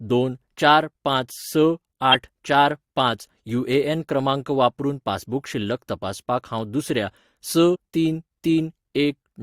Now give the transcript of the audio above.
दोन चार पांच स आठ चार पांच युएएन क्रमांक वापरून पासबुक शिल्लक तपासपाक हांव दुसऱ्या स तीन तीन एक